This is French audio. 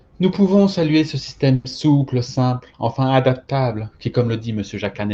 Nous pouvons saluer ce système souple, simple enfin, adaptable, qui, comme le dit Monsieur Jacquat, n’est